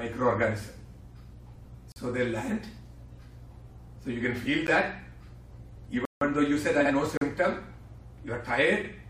microorganism. So they land. So you can feel that. Even though you said I have no symptom, you are tired.